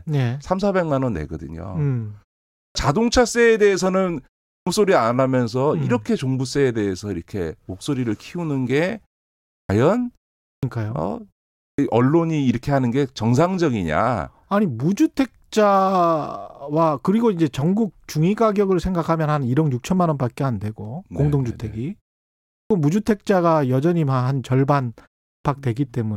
예. 3, 400만 원 내거든요. 음. 자동차세에 대해서는 아무 소리 안 하면서 음. 이렇게 종부세에 대해서 이렇게 목소리를 키우는 게 과연 그러니까요. 어, 이게 언론이 이렇게 하는 게 정상적이냐? 아니 무주택자와 그리고 이제 전국 중위 가격을 생각하면 한 1억 6천만 원밖에 안 되고 네네네. 공동주택이 네, 그리고 무주택자가 여전히 한 절반 안팎 되기 때문에